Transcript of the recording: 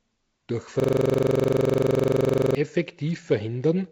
Durch effektiv verhindern,